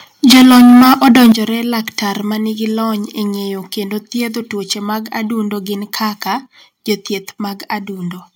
Jolony ma Odonjore Laktar ma nigi lony e ng�eyo kendo thiedho tuoche mag adundo gin kaka: Jothieth mag adundo.